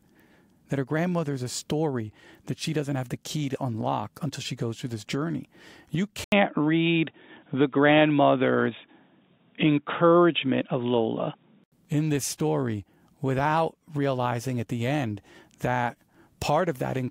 That her grandmother is a story that she doesn't have the key to unlock until she goes through this journey. You can't read the grandmother's encouragement of Lola in this story without realizing at the end that part of that